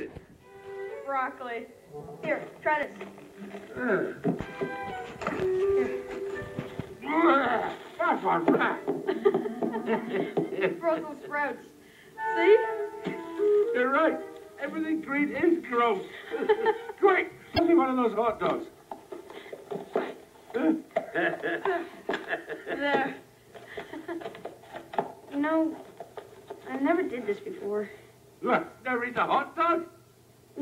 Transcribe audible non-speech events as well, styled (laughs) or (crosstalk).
it? Broccoli. Here, try this. Uh. that's my brother. (laughs) Brussels sprouts. See? You're right. Everything green is gross. (laughs) Great. Pass me one of those hot dogs. (laughs) there. you know, I never did this before. There is a hot dog?